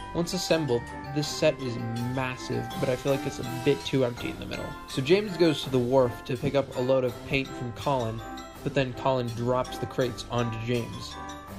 Once assembled, this set is massive, but I feel like it's a bit too empty in the middle. So James goes to the wharf to pick up a load of paint from Colin but then Colin drops the crates onto James.